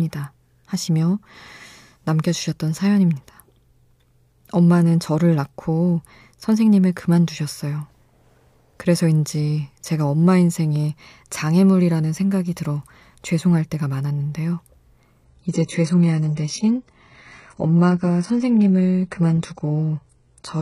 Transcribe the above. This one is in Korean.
하시며 남겨주셨던 사연입니다. 엄마는 저를 낳고 선생님을 그만두셨어요. 그래서인지 제가 엄마 인생에 장애물이라는 생각이 들어 죄송할 때가 많았는데요. 이제 죄송해하는 대신 엄마가 선생님을 그만두고 저를